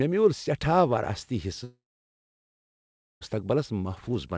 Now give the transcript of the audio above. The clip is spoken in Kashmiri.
مےٚ میُول سیٹھاہ وراثتی حصہٕ مستقبلس محفوظ